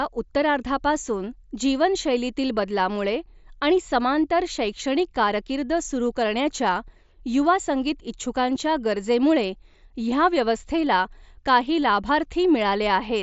उत्तरार्धापासून, जीवनशैलीतील बदलामुळे आणि समांतर शैक्षणिक कारकीर्द सुरू करण्याच्या युवा संगीत इच्छुकांच्या गरजेमुळे, ह्या व्यवस्थेला काही लाभार्थी मिळाले आहेत.